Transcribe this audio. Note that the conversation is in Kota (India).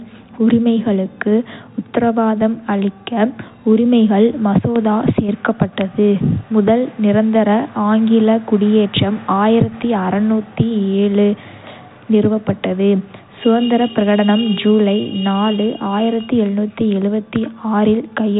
உரிமைகளுக்கு உத்தரவாதம் அளிக்க உரிமைகள் மசோதா சேர்க்கப்பட்டது. முதல் நிரந்தர ஆங்கில குடியேற்றம் இல் நிறுவப்பட்டது. சுதந்திரப் பிரகடனம் ஜூலை இல்